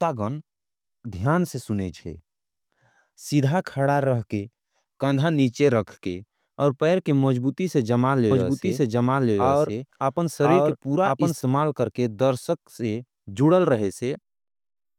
स्रोतागन ध्यान से सुनेचे। सिधा खड़ा रहके, कन्धा नीचे रखके और पैर के मोजबुती से जमाल लेवसे और आपन सरीर के पूरा इस्तमाल करके दर्शक से जुडल रहेसे